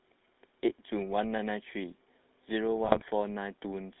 eight June one nine nine three zero one four nine two